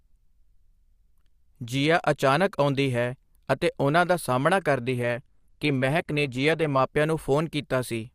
ਜੀਆ ਅਚਾਨਕ ਆਉਂਦੀ ਹੈ ਅਤੇ ਉਹਨਾਂ ਦਾ ਸਾਹਮਣਾ ਕਰਦੀ ਹੈ ਕਿ ਮਹਿਕ ਨੇ ਜੀਆ ਦੇ ਮਾਪਿਆਂ ਨੂੰ ਫੋਨ ਕੀਤਾ ਸੀ।